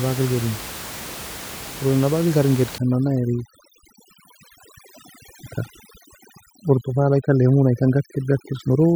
abakil gedina, werwen abakel tern gedkani nanna er? Eka burtugalaikan lemonaikan, gakir gakir